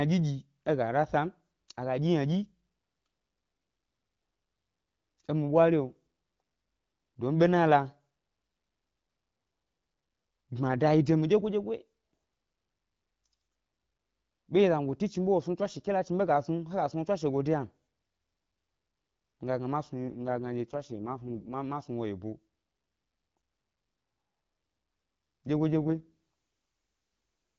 Ynaɗyiɗyi é ga rasa m, a ga ɗyi ynaɗyi é mi ɓwario, don ɓena lea, gbmada yi de mi yi ɗyegoyi-ɗyegoyi, ɓenɗye zangoti chniɓe wo snu m tswashe ke la chniɓe ga snu, he ga snu tswashe godiya m, nga gna ma snu nga gna ɗye tswashe ma snu ma ma snu wo yebo ɗyegoyi-ɗyegoyi,